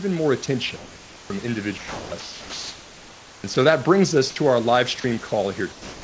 more attention from individual investors. And so that brings us to our live stream call here